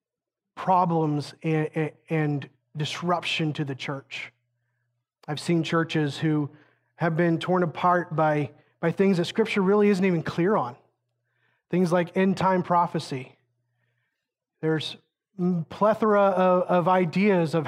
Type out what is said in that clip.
problems and, and disruption to the church. I've seen churches who have been torn apart by, by things that Scripture really isn't even clear on. Things like end time prophecy. There's plethora of, of, ideas of